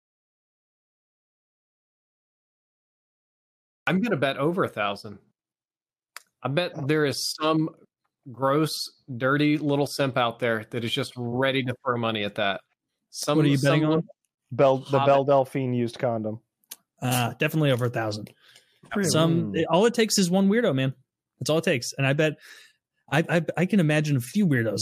I'm going to bet over a thousand. I bet oh. there is some gross, dirty little simp out there that is just ready to throw money at that. Somebody are you betting someone, on? Belle, the Belle Delphine used condom. Uh, definitely over a thousand. Some hmm. it, all it takes is one weirdo, man. That's all it takes. And I bet I, I, I can imagine a few weirdos